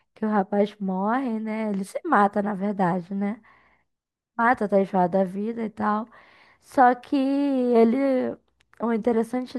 que o rapaz morre, né? Ele se mata, na verdade, né? Mata, tá enjoado da vida e tal. Só que ele. O interessante